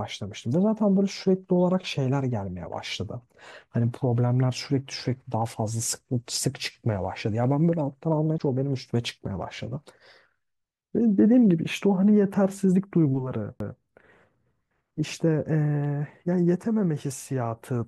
başlamıştım. Ve zaten böyle sürekli olarak şeyler gelmeye başladı. Hani problemler sürekli sürekli daha fazla sık, sık çıkmaya başladı. Ya ben böyle alttan almaya o benim üstüme çıkmaya başladı. Ve dediğim gibi işte o hani yetersizlik duyguları, işte eee, yani yetememe hissiyatı,